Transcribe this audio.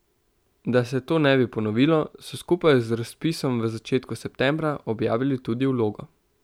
Da se to ne bi ponovilo, so skupaj z razpisom v začetku septembra objavili tudi vlogo.